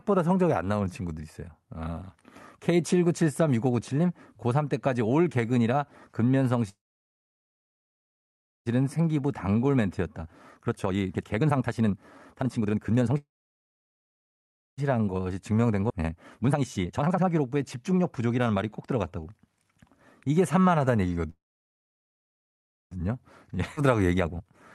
성적이 안 나오는 친구들 있어요. 어. K79736597님, 고3 때까지 올 개근이라 근면성실은 생기부 단골 멘트였다. 그렇죠. 이, 이렇게 개근상 타시는, 타는 친구들은 근면성실한 것이 증명된 예. 네. 문상희 씨, 전 항상 생활기록부에 집중력 부족이라는 말이 꼭 들어갔다고. 이게 산만하다는 얘기거든요. 예. 친구들하고 얘기하고.